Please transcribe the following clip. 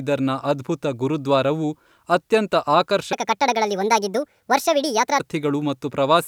ಬೀದರ್‌ನ ಅದ್ಭುತ ಗುರುದ್ವಾರವು ಅತ್ಯಂತ ಆಕರ್ಷಕ ಕಟ್ಟಡಗಳಲ್ಲಿ ಒಂದಾಗಿದ್ದು ವರ್ಷವಿಡೀ ಯಾತ್ರಾರ್ಥಿಗಳು ಮತ್ತು